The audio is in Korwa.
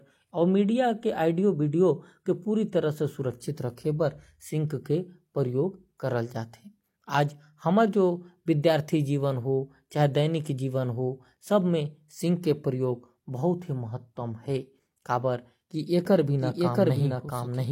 और मीडिया के audio video सुरक्षित रखे बर सिंक के इस्तेमाल हायेल। आज हमर जो विद्यार्थी जीवन है ओमा शिंक के बहुत उपयोग है।